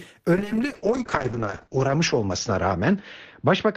önemli oy kaybına uğramış olmasına rağmen